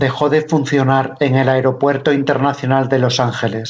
dejó de funcionar en el Aeropuerto Internacional de Los Ángeles.